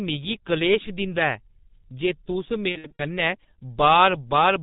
मिगी क्लेश दिंदा ऐ जे तुस मेरे कन्नै बार-बार